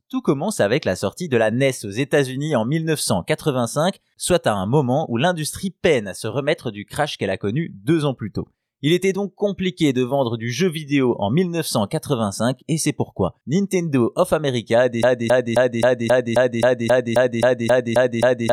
Tout commence avec la sortie de la NES aux États-Unis en 1985, soit à un moment où l'industrie peine à se remettre du crash qu'elle a connu deux ans plus tôt. Il était donc compliqué de vendre du jeu vidéo en 1985 et c'est pourquoi Nintendo of America a décidé